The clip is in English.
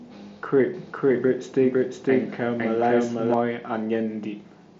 Crepe Breadsticks and Caramelized Maui Onion Dip